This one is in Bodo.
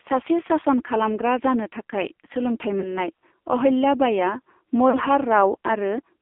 सासे सासन खालामग्रा जानो थाखाय सोलोंथाय मोननाय, अहल्या बाईआ मल्हार राव आरो